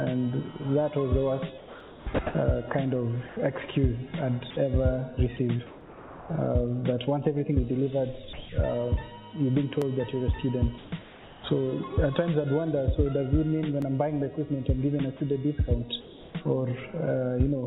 And that was the worst uh, kind of excuse I'd ever received. Uh, that once everything is delivered, uh, you have been told that you're a student. So at times I'd wonder, so does it mean when I'm buying the equipment, I'm giving a student discount? or uh, you know